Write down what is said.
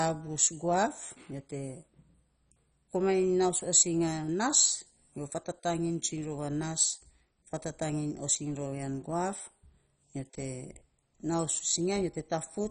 rav bus guaf nyo te komainy naus osing a nas, nyo fatataging tsuikny rou a nas, fatataging osing rou yan guaf, nyo te naus osing ya, nyo te tafuts,